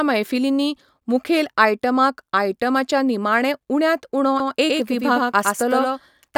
मैफलींनी मुखेल आयटमाक आयटमाच्या निमाणें उण्यांत उणो एक विभाग आसतलो,